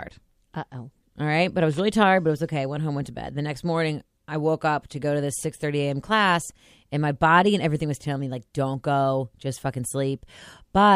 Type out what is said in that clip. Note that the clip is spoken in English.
card. Uh oh. All right. But I was really tired, but it was okay. went home, went to bed. The next morning, I woke up to go to this 6:30 a.m. class, and my body and everything was telling me like, "Don't go, just fucking sleep."